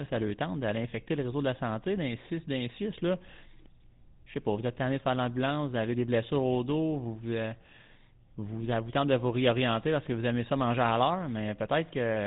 ça leur tente d'aller infecter le réseau de la santé d'un 6, d'un 6, Je Je sais pas, vous êtes tanné de faire l'ambulance, vous avez des blessures au dos, vous, vous, euh, vous, de vous réorienter parce que vous aimez ça manger à l'heure, mais peut-être que